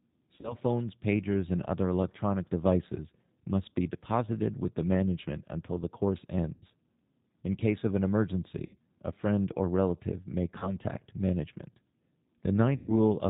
Cell phones, pagers, and other electronic devices must be deposited with the management until the course ends. In case of an emergency, a friend or relative may contact management. The ninth rule of